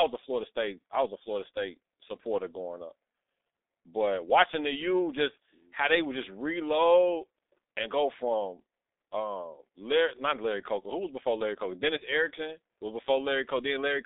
was a Florida State, I was a Florida State supporter growing up. But watching the U, just how they would just reload and go from um Larry, not Larry Coker. Who was before Larry Coker? Dennis Erickson was before Larry Coker. Then Larry